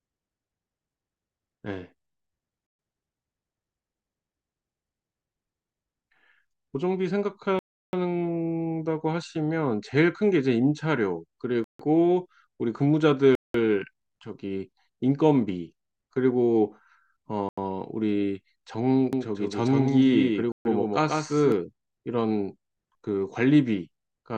네. 고정비 생각한다고 하시면 제일 큰 게 이제 임차료, 그리고 우리 근무자들 저기 인건비, 그리고 어 우리 정 저기 전기, 그리고 뭐 가스 이런 그 관리비가